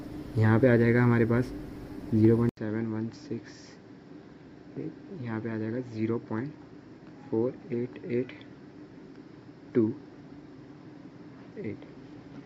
यहाँ पर आ जाएगा हमारे पास zero point seven one six यहाँ पे आ जाएगा zero point four eight eight two eight